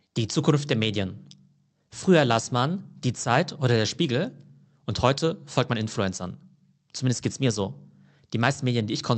Die Zukunft der Medien. Früher las man Die Zeit oder Der Spiegel und heute folgt man Influencern. Zumindest geht's mir so. Die meisten Medien, die ich